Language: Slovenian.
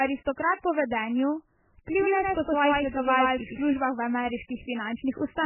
aristokrat po vedenju, vplivnež po svojih svetovalskih službah v ameriških finančnih